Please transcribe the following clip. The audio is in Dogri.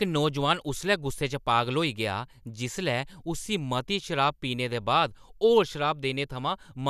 नौजोआन उसलै गुस्से च पागल होई गेआ जिसलै उस्सी मती शराब पीने दे बाद होर शराब देने थमां